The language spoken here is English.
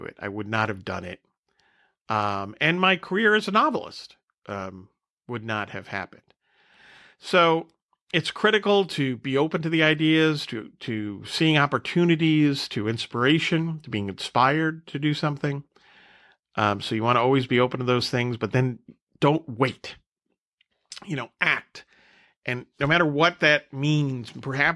it. I would not have done it. Um, and my career as a novelist um, would not have happened. So it's critical to be open to the ideas, to to seeing opportunities, to inspiration, to being inspired to do something. Um, so you want to always be open to those things, but then don't wait. You know, act. And no matter what that means, perhaps